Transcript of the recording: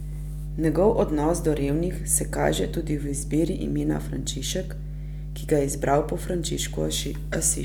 Njegov odnos do revnih se kaže tudi v izbiri imena Frančišek, ki ga je izbral po Frančišku